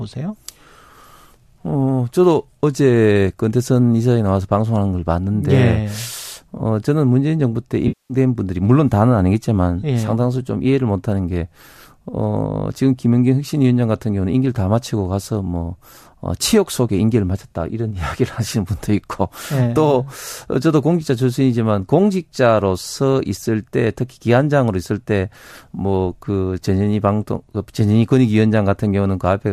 보세요? 어, 저도 어제 권태선 이사에 나와서 방송하는 걸 봤는데 예. 어, 저는 문재인 정부 때 임명된 분들이, 물론 다는 아니겠지만, 예. 상당수 좀 이해를 못하는 게, 어, 지금 김영균 혁신위원장 같은 경우는 임기를 다 마치고 가서 뭐, 어, 치욕 속에 임기를 마쳤다. 이런 이야기를 하시는 분도 있고, 예. 또, 어, 저도 공직자 출신이지만, 공직자로서 있을 때, 특히 기한장으로 있을 때, 뭐, 그, 전현희 방통, 전현희 그 권익위원장 같은 경우는 그 앞에